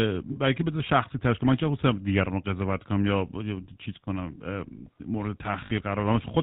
برای که بذار شخصی ترش کنم من چه خصوصا دیگران رو قضاوت کنم یا چیز کنم مورد تحقیر قرار بدم خودم